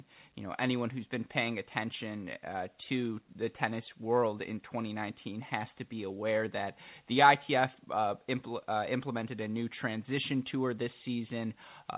you know anyone who's been paying attention uh, to the tennis world in 2019 has to be aware that the ITF uh, impl- uh, implemented a new transition tour this season.